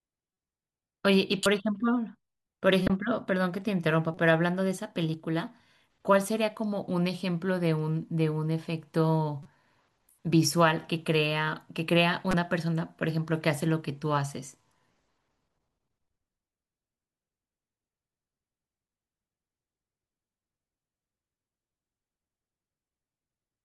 Oye, y por ejemplo, por ejemplo, perdón que te interrumpa, pero hablando de esa película, ¿cuál sería como un ejemplo de un, de un efecto visual que crea, que crea una persona, por ejemplo, que hace lo que tú haces?